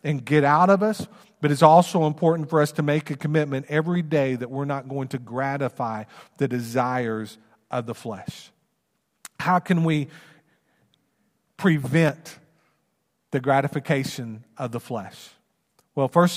and get out of us, but it's also important for us to make a commitment every day that we're not going to gratify the desires of the flesh. How can we prevent the gratification of the flesh? Well, first